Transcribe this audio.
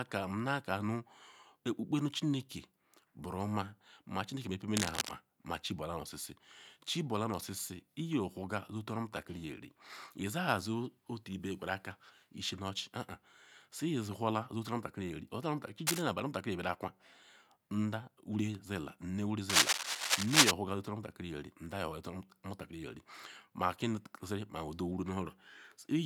nnakanu okpenu chineke buruoma ma chineke mepemene akpa ma chibula nu oshishi chibula nu oshishi iyowhorka situru nhe omutakiri yeri isa zi otuibe kpara aka yeshi nu ochi haha, siheowhorha yeotu nha omutakiri yeri chichile nu abali omutakiri beye angwa nda wuri zila nne wuri zila nne yowhuhia sichorgaru nhe omutakiri yeri nuah yowhuhia sichoru nha omutakiri suri ma gini siru ma udo yoworu nu oro